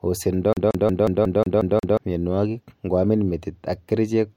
Osindo, mionwogik, ngoumian metit ak kerchek